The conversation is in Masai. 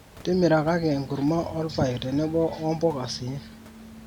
timirakaki enkurma olpaek tenebo wo mbuka sii